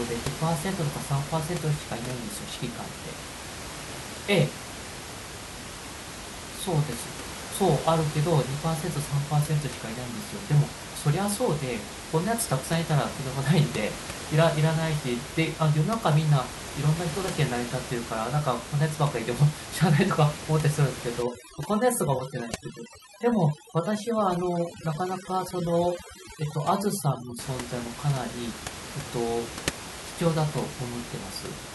で2%とか3%しかいないんですよ、指揮官って。ええそうです。そう、あるけど、2%、3%しかいないんですよ。でも、そりゃそうで、こんなやつたくさんいたらとんでもないんで、いら、いらないし、で、あ、世の中みんないろんな人たちが成り立ってるから、なんかこんなやつばっかりでも 知らないとか思ったりするんですけど、こんなやつとか思ってないんですけど、でも、私は、あの、なかなか、その、えっと、あずさんの存在もかなり、えっと、貴重だと思ってます。